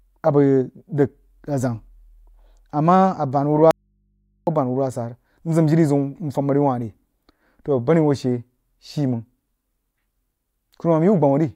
abəg dagha zəng ama a band wurwa a band wurwa sura nzim jiri zeun toh banni wuoh shee shi məng kummam yiwu gbun ri